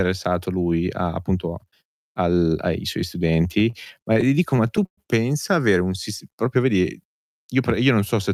interessato lui a, appunto al, ai suoi studenti. Ma gli dico, ma tu pensa avere un sistema, proprio vedi, io, io, non so se